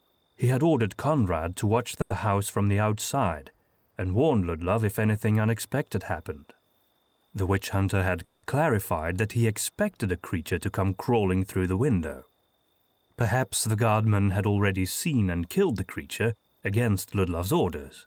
He had ordered Conrad to watch the house from the outside and warned Ludlov if anything unexpected happened. The witch hunter had clarified that he expected a creature to come crawling through the window. Perhaps the guardman had already seen and killed the creature against Ludlov's orders.